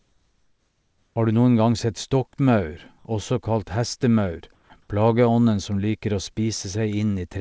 Har du noen gang sett stokkmaur, også kalt hestemaur, plageånden som liker å spise seg inn i